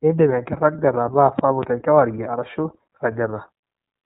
kindim enkiroket ataa sapuk tekewarie arashu iragita.